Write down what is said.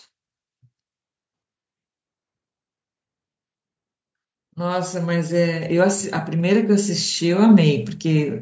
Nossa, mas é, eu, assi- a primeira que eu assisti eu amei, porque